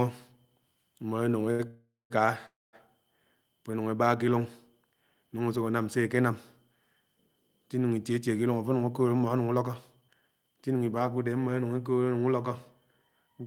mmó énúñ ékaa, àfò núñ ábá k’ilóñ ánùñ ásùk nám sé ákè nám, si núñ tiẽ tiẽ k’ilóñ àfò ánuñ ákod ámmò ãnúñ á lókó, si núñ iba k’udé ámmò énùñ ùkod é lókó